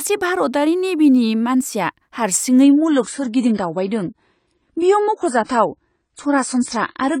सासे भारतारि नेभिनि मानसिया हारसिङै मुलुग सोरगिदिं दावबायदों! बेयो मख'जाथाव, सरासनस्रा आरो